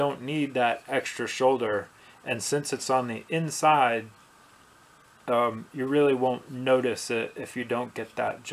don't need that extra shoulder. And since it's on the inside, um, you really won't notice it if you don't get that